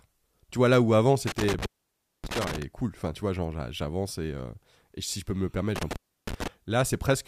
tu vois, là où avant, c'était et cool. Enfin, tu vois, genre, j'avance euh, et, si je peux me le permettre, Là, c'est presque